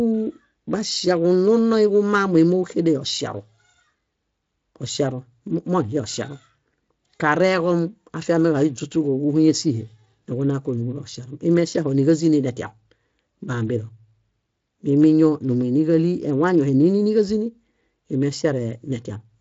baŝas, kununoi ġumamui múġuxedei oŝaru, oŝaru, moɭie oŝaru. Kareġom afiamiġaɭo áiźuśuġo ġúhuye síhe niġuna kóo niġuŝas. Íi meŝaho níġazini netiam. Bambilom. Mimi ñóo nímuiġali ewañuhe niini níġazini, imeŝare netiam.